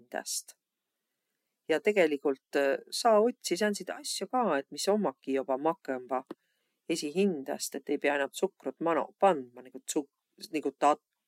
Ja tegeligult saa otsiq sääntsit asjo ka, et mis ommaki joba makõmbaq esiqhindäst, et ei piä inämb tsukrut manoq pandma niguq datliq